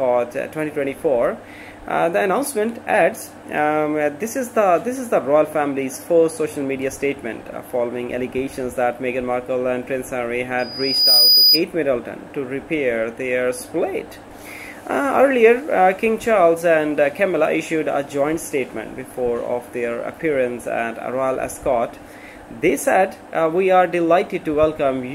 2024. Uh, the announcement adds, um, uh, "This is the this is the royal family's first social media statement uh, following allegations that Meghan Markle and Prince Harry had reached out to Kate Middleton to repair their split." Uh, earlier, uh, King Charles and uh, Camilla issued a joint statement before of their appearance at Royal Ascot. They said, uh, We are delighted to welcome